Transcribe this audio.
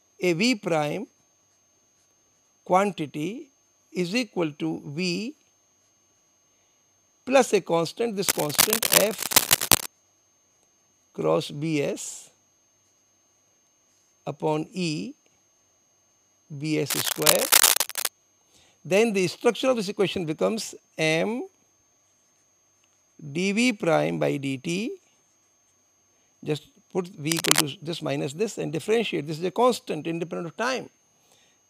a V prime quantity is equal to V plus a constant, this constant F cross Bs upon E Bs square. Then the structure of this equation becomes M dV prime by dt, just put v equal to this minus this and differentiate this is a constant independent of time